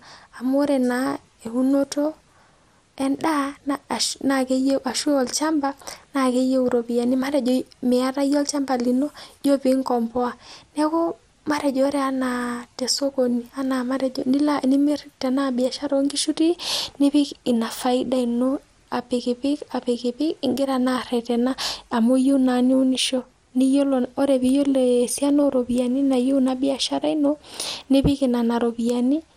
Amu ore naa eunoto endaa na keyieu, ashu olchamba naa keyieu iropiyiani. Matejo miata iyie olchamba lino, ijo piinkomboa. Neeku matejo ena te sokoni matejo enaa biashara oo nkishu itii, nipik ina faida ino apikipik, apikipik igira naa arretena amu iyieu naa niunisho. Ore piiyiolo esiana ooropiyiani naayeu ina biashara ino, nipik nena ropiyiani